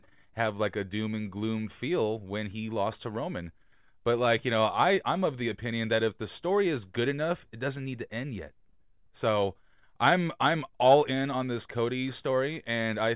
have like a doom and gloom feel when he lost to Roman. But like you know, I I'm of the opinion that if the story is good enough, it doesn't need to end yet. So I'm I'm all in on this Cody story, and I